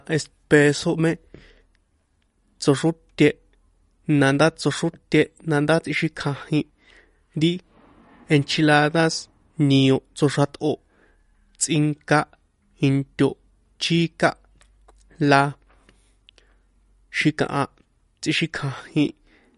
espeso mé tsoxróte nandá tsꞌikjajin ri enchiladas nio tsoxratꞌo tsꞌinka into chika la xi̱kaha tsꞌixikjanjin